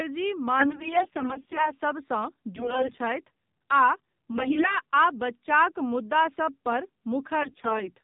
मुखर्जी मानवीय समस्यासभसँ जुड़ल छथि आ महिला आ बच्चाक मुद्दासभ पर मुखर छथि।